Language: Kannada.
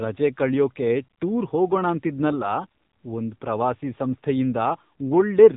ರಜೆ ಕಳ್ಯೋಕೆ ಟೂರ್ ಹೋಗೋಣಾಂತಿದ್ನಲ್ಲ, ಒಂದ್ ಪ್ರವಾಸಿ ಸಂಸ್ಥೆಯಿಂದ ಒಳ್ಳೆ